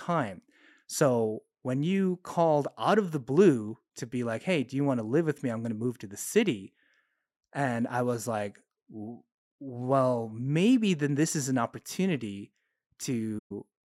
time. So when you called out of the blue to be like, hey, do you want to live with me? I'm going to move to the city. And I was like, well, maybe then this is an opportunity to